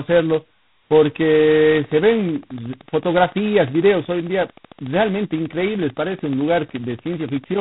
conocerlo porque se ven fotografías, videos hoy en día realmente increíbles, parece un lugar que- de ciencia ficción